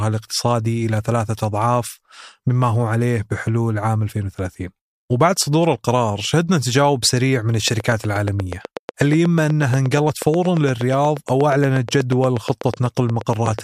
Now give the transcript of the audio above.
الاقتصادي إلى ثلاثة أضعاف مما هو عليه بحلول عام 2030 وبعد صدور القرار شهدنا تجاوب سريع من الشركات العالمية اللي إما أنها انقلت فورا للرياض أو أعلنت جدول خطة نقل مقراتها